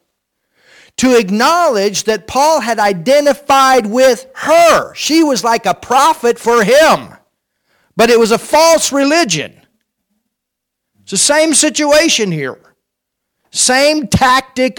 to acknowledge that Paul had identified with her. She was like a prophet for him, but it was a false religion. It's the same situation here, same tactic